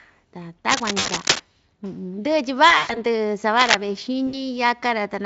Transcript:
ta takuan‑ñi ta ndɨ'ɨ tyiva'a‑ra ndɨ'ɨ sava'a‑ra ve'e xiñi yaka‑ra ta